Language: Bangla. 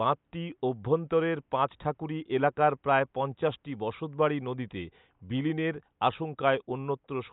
বাঁধটি অভ্যন্তরের পাচঠাকুরি এলাকার প্রায় পঞ্চাশটি বসতবাড়ি নদীতে বিলীনের আশংকায় অন্যত্র